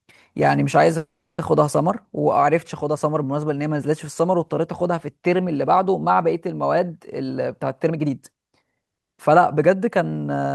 يعني مش عايز اخدها سمر وعرفتش اخدها سمر بالمناسبة لأن هي ما نزلتش في السمر واضطريت اخدها في الترم اللي بعده مع بقية المواد ال- بتاع الترم الجديد فلا بجد كان